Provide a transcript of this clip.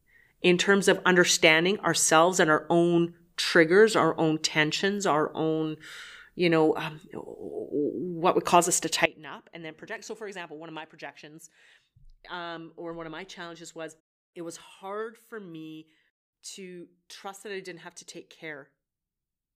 in terms of understanding ourselves and our own triggers, our own tensions, our own you know um, what would cause us to tighten up and then project so for example one of my projections um, or one of my challenges was it was hard for me to trust that I didn't have to take care